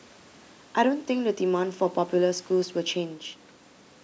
I don't think the demand for popular schools will change